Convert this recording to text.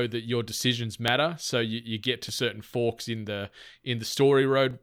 that your decisions matter. So you, you get to certain forks in the in the story road,